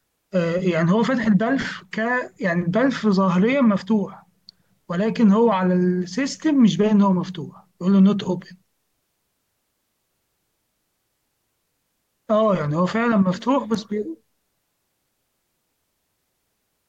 آه، يعني هو فتح البلف ك يعني البلف ظاهريا مفتوح ولكن هو على السيستم مش باين ان هو مفتوح يقول له نوت اوبن اه يعني هو فعلا مفتوح بس بي...